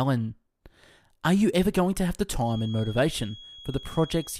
Allen. Are you ever going to have the time and motivation for the projects